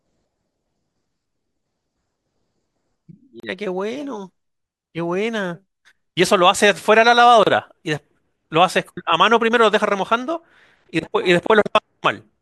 Mira qué bueno, qué buena. Y eso lo haces fuera de la lavadora. Y des- lo haces a mano primero, lo dejas remojando y después, y después lo lavas mal.